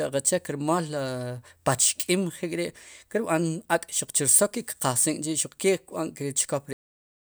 che' kirmool li paxq'im kirb'an ak' xuq chu rsok kqasink'chi' xuq ke kb'an k'ri chkop